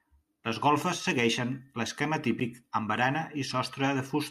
Les golfes segueixen l'esquema típic amb barana i sostre de fusta.